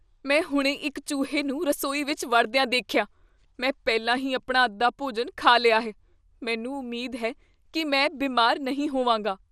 ਮੈਂ ਹੁਣੇ ਇੱਕ ਚੂਹੇ ਨੂੰ ਰਸੋਈ ਵਿੱਚ ਵੜਦਿਆਂ ਦੇਖਿਆ। ਮੈਂ ਪਹਿਲਾਂ ਹੀ ਆਪਣਾ ਅੱਧਾ ਭੋਜਨ ਖਾ ਲਿਆ ਹੈ। ਮੈਨੂੰ ਉਮੀਦ ਹੈ ਕੀ ਮੈਂ ਬਿਮਾਰ ਨਹੀਂ ਹੋਵਾਂਗਾ।